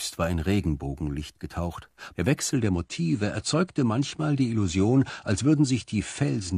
war in Regenbogenlicht getaucht. Der Wechsel der Motive erzeugte manchmal die Illusion, als würden sich die Felsen